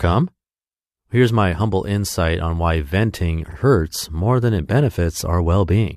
come? Here's my humble insight on why venting hurts more than it benefits our well being.